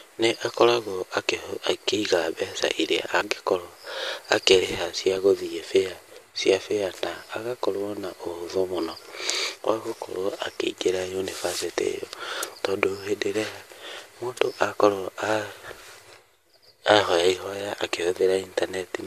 nĩ akoragwo akĩiga mbeca irĩa angĩkorwo akĩrĩha cia gũthiĩ fare na agakorwo na ũhũthũ mũno wa gũkorwo akĩingĩra yunivasĩtĩ ĩyo. Tondũ hĩndĩ ĩrĩa mũndũ akorwo ahoya ihoya akĩhũthĩra intaneti